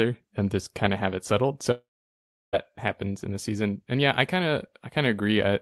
other and just kind of have it settled. So that happens in the season. And yeah, I kind of I kind of agree. I,